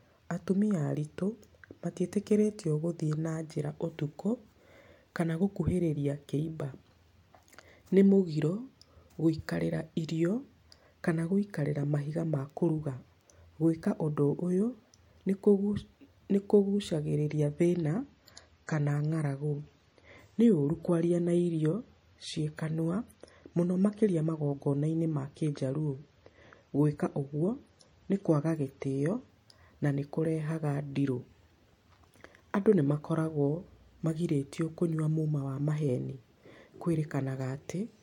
atumia aritũ matiĩtĩkĩrĩtio gũthiĩ na njĩra ũtukũ kana gũkuhĩrĩria kĩimba. Nĩ mũgiro gwĩikarĩra irio kana gwĩikarĩra mahiga ma kũruga. Gwĩka ũndũ ũyũ nĩ kũgu, nĩ kũgucagĩrĩria thĩna kana ng'aragu. Nĩ ũru kwaria na irio ciĩ kanua mũno makĩria magongona-inĩ ma kĩjaruo. Gwĩka ũgwo nĩ kwaga gĩtĩyo na nĩkũrehaga ndirũ. Andũ nĩ makoragwo magirĩtio kũnyua muma wa maheni, kwĩrĩkanaga atĩ,